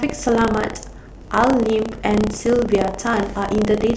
Selamat Al Lim and Sylvia Tan Are in The